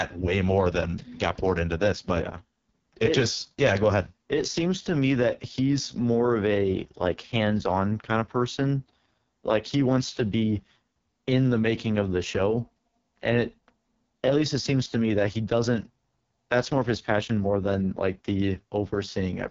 that way more than got poured into this, but yeah. it, it just yeah, go ahead. It seems to me that he's more of a like hands-on kind of person. Like he wants to be in the making of the show. And it at least it seems to me that he doesn't that's more of his passion more than like the overseeing